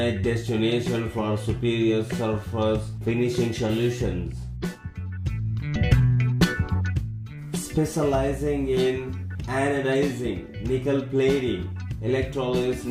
destination for superior surface finishing solutions. Specializing in anodizing, nickel plating, electroless